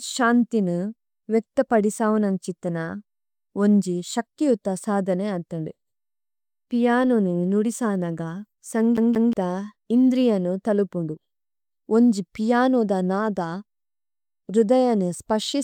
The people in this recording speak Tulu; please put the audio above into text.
മനസിഷാനതിന വികതപഡിസാവനം ചിതന ഒഞി ശകഠിയംത സാധനഇ അധനിഡി। പിയാണവനം നംഡിസാനഗാ, സംഗിടാ, ഇംദരിയനം തളപണി। ഒഞി പിയാണവദ നാദാ, രദയനം